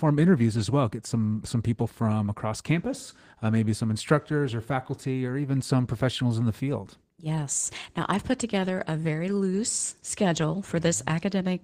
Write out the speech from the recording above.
form interviews as well. Get some some people from across campus, uh, maybe some instructors or faculty, or even some professionals in the field. Yes. Now I've put together a very loose schedule for this mm-hmm. academic